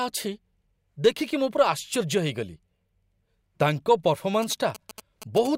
ଅଛି, ଦେଖିକି ମୁଁ ପୂରା ଆଶ୍ଚର୍ଯ୍ୟ ହେଇଗଲି । ତାଙ୍କ ପରଫର୍ମାନ୍ସଟା ବହୁତ